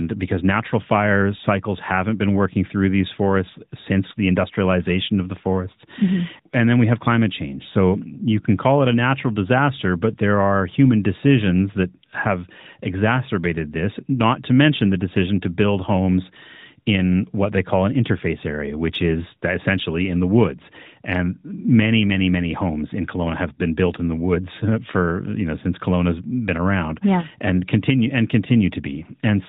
because natural fire cycles haven't been working through these forests since the industrialization of the forests. Mm-hmm. And then we have climate change. So you can call it a natural disaster, but there are human decisions that have exacerbated this, not to mention the decision to build homes in what they call an interface area, which is essentially in the woods. And many, many, many homes in Kelowna have been built in the woods uh, for you know since Kelowna's been around, yeah. and continue and continue to be. And